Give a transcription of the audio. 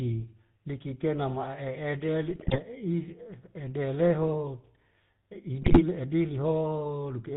liki kenama ma'e'eded e i edele ho ihdile adile ho duke